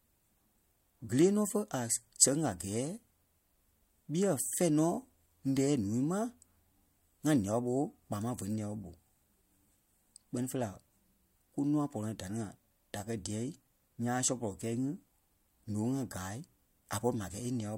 Gélee nɔ fé a- sɛŋ a gɛɛ ɓɛyɛɛ fɛ̃ɛ nɔ lɛ́ɛ núu mai ŋa lia-woo-ɓo kpaa máŋ vè lia-woo-ɓò. Kpɛ́ni fêi la kunûa pɔlɔ-ŋai da ni ŋai da kɛ̀ díyɛɛ nyãa sɔ pɔlɔ kɛ́ɛ ŋai nôŋ ŋa gaa a pɔri ma a gɛɛ é lia-woo-ɓo.